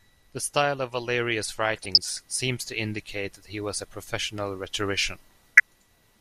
The style of Valerius's writings seems to indicate that he was a professional rhetorician.